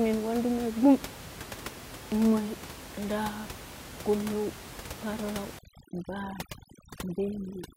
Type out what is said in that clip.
wandumoi, gum. Dumoi, rap, kunung, parau, bat, bemei,